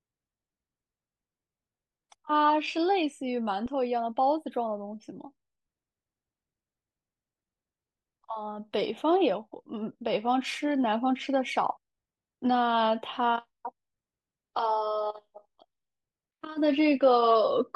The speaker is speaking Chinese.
它是类似于馒头一样的包子状的东西吗？嗯、呃北方也会，嗯，北方吃，南方吃的少。那它呃，它的这个